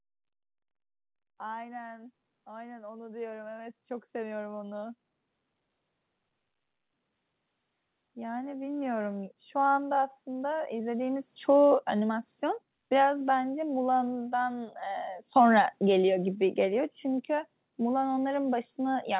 Aynen. Aynen onu diyorum. Evet çok seviyorum onu. Yani bilmiyorum. Şu anda aslında izlediğimiz çoğu animasyon biraz bence Mulan'dan e, sonra geliyor gibi geliyor. Çünkü Mulan onların başını